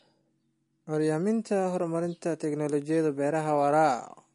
Curyaaminta horumarinta tignoolajiyada beeraha waara.